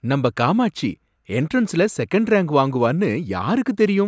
நம்ப காமாட்சி எண்ட்ரன்ஸ்ல second rank வாங்குவான்னு யாருக்கு தெரியும்?